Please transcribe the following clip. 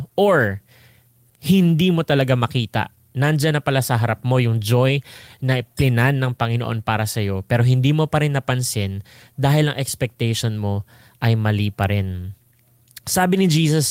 or hindi mo talaga makita nandyan na pala sa harap mo yung joy na plinan ng Panginoon para sa iyo pero hindi mo pa rin napansin dahil ang expectation mo ay mali pa rin. Sabi ni Jesus